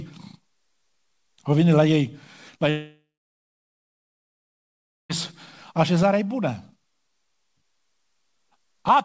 au venit la ei, la, zis, așezarea e bună. Apele